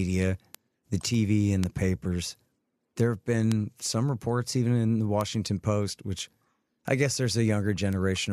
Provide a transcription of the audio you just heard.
media, the TV and the papers? There have been some reports, even in the Washington Post, which I guess there's a younger generation